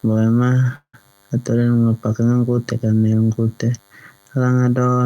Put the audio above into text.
boema hataholi luma pake nwu gute langa doon